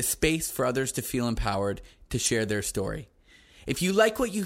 space for others to feel empowered to share their story. If you like what you